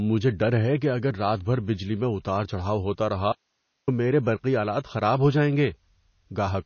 مجھے ڈر ہے کہ اگر رات بھر بجلی میں اتار چڑھاؤ ہوتا رہا تو میرے برقی آلات خراب ہو جائیں گے۔ (گاہک)